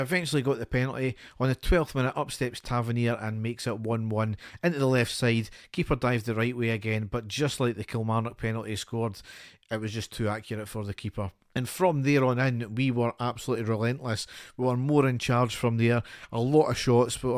eventually got the penalty on the 12th minute. Up steps Tavernier and makes it 1 1 into the left side. Keeper dived the right way again, but just like the Kilmarnock penalty scored, it was just too accurate for the keeper. And from there on in, we were absolutely relentless. We were more in charge from there. A lot of shots, but